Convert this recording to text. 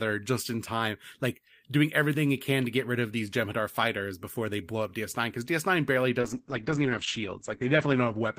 just in time. Like doing everything it can to get rid of these Jem'Hadar fighters before they blow up DS9 because DS9 barely doesn't like doesn't even have shields. Like they definitely don't have